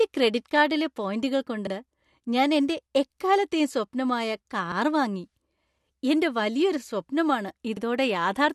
Credit കാർഡിലെ പോയിന്റുകൾ കൊണ്ട് ഞാൻ എൻ്റെ എക്കാലത്തെയും സ്വപ്നമായ കാർ വാങ്ങി! എൻ്റെ വലിയൊരു സ്വപ്‌നമാണ് ഇതോടെ യാഥാർഥ്യമായത്.